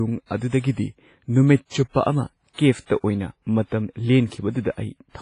ꯑꯗꯨꯗꯒꯤꯗꯤ ꯅꯨꯃꯤꯠ ꯆꯨꯞꯄ ꯑꯃ ꯀꯦꯕꯇ ꯑꯣꯏꯅ ꯃꯇꯝ ꯂꯦꯟꯈꯤꯕꯗꯨꯗ ꯑꯩ